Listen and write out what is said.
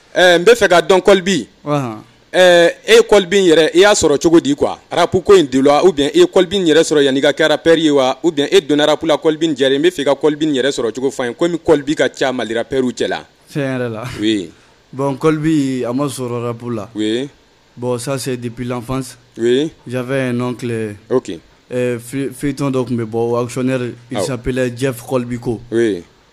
e école bin yere i y'a chogo cogo di kuwa ko ou bien ekɔli bɛ in yɛrɛ sɔrɔ yanni i ka wa ou bien e donara arabu la kɔli bɛ in jɛra n bɛ fɛ i ka kɔli bɛ komi kɔli ka ca mali rapɛriw cɛla. c'est yɛrɛ là oui. bon colbi, bɛ a ma la. oui. bon ça c'est depuis l'enfance. oui. j'avais un oncle. ok. Euh, feuilleton dɔ tun bɛ actionnaire il s'appelait Jeff Colbico. oui.